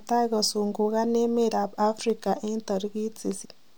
netai kosungukan emet a Afrika en tarikit sisit